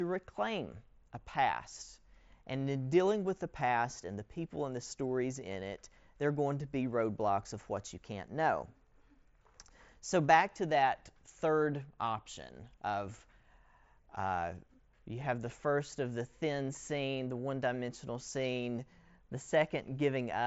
reclaim a past. And in dealing with the past and the people and the stories in it, there are going to be roadblocks of what you can't know. So, back to that third option of uh, you have the first of the thin scene, the one dimensional scene, the second, giving